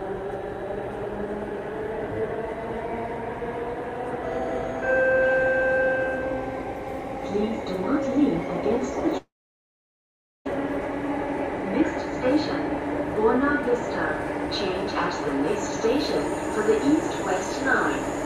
Please do not lean against the Next station, Buona Vista. Change at the next station for the East-West line.